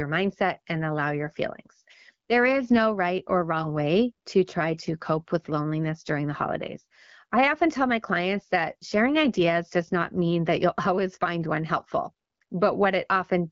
mindset and allow your feelings. There is no right or wrong way to try to cope with loneliness during the holidays. I often tell my clients that sharing ideas does not mean that you'll always find one helpful. But what it often